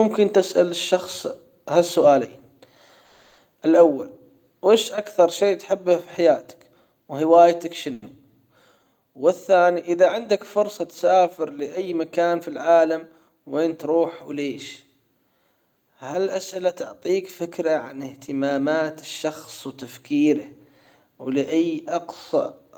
ممكن تسأل الشخص هالسؤالين الأول وش أكثر شيء تحبه في حياتك وهوايتك شنو والثاني إذا عندك فرصة تسافر لأي مكان في العالم وين تروح وليش هالأسئلة تعطيك فكرة عن اهتمامات شخص وتفكيره ولاي اقصى